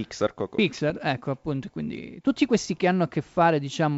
Pixar, Coco. Pixar, ecco appunto, quindi tutti questi che hanno a che fare, diciamo,